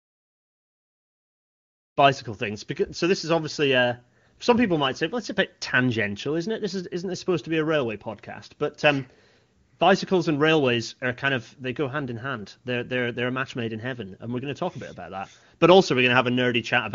yeah. We are we're going to be covering many bicycle things because so this is obviously uh some people might say well it's a bit tangential, isn't it? This is isn't this supposed to be a railway podcast? But um, bicycles and railways are kind of they go hand in hand. They're they're they're a match made in heaven, and we're going to talk a bit about that. But also, we're going to have a nerdy chat